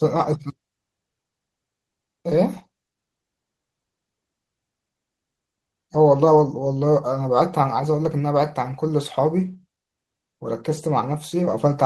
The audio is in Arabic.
آه، ايه اه والله وال- والله انا بعدت عن عايز اقول لك ان انا بعدت عن كل اصحابي وركزت مع نفسي وقفلت